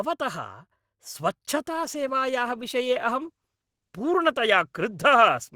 भवतः स्वच्छतासेवायाः विषये अहं पूर्णतया क्रुद्धः अस्मि।